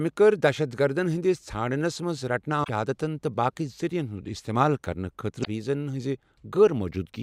کٔر دہشت گردن ہِنٛدِس ژھانٛڈنس منٛزٕ رٹنہٕ شہادتن تہٕ باقٕے ذٔریعن ہنٛد اِستعمال کرنہٕ خٲطرٕ تجاویٖزن ہٕنٛزِ غٲرموجوٗدگی